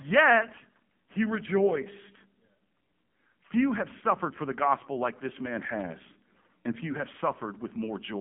Yet he rejoiced. Few have suffered for the gospel like this man has, and few have suffered with more joy.